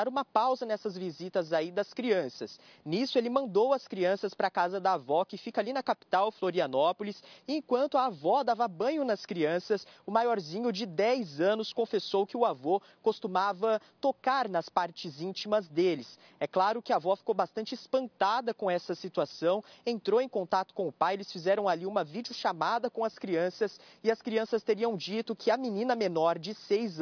uma pausa nessas visitas aí das crianças. Nisso, ele mandou as crianças para a casa da avó, que fica ali na capital, Florianópolis, e enquanto a avó dava banho nas crianças, o maiorzinho de 10 anos confessou que o avô costumava tocar nas partes íntimas deles. É claro que a avó ficou bastante espantada com essa situação, entrou em contato com o pai, eles fizeram ali uma videochamada com as crianças e as crianças teriam dito que a menina menor menor de 6